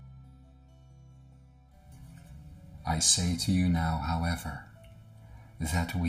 I say to you now, however, that